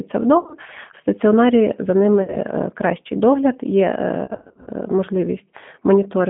вдома. В стаціонарі за ними е, кращий догляд, є е, можливість моніторити